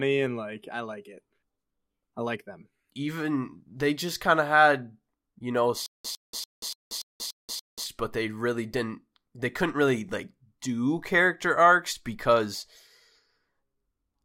and like i like it i like them even they just kind of had you know but they really didn't they couldn't really like do character arcs because